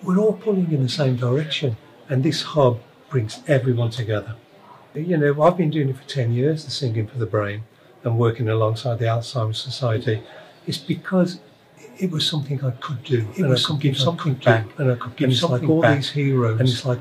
we're all pulling in the same direction. And this hub brings everyone together. You know, I've been doing it for 10 years, the Singing for the Brain, and working alongside the Alzheimer's Society. It's because it was something I could do and I could give something back. And it's like all these heroes,